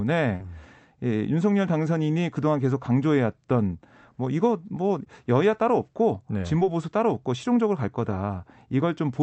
때문에 음. 예, 윤석열 당선인이 그동안 계속 강조해왔던 뭐 이거 뭐 여야 따로 없고 네. 진보 보수 따로 없고 실용적으로 갈 거다. 이걸 좀